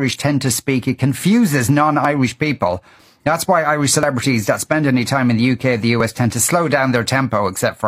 tend to speak. It confuses non Irish people. That's why Irish celebrities that spend any time in the UK or the US tend to slow down their tempo, except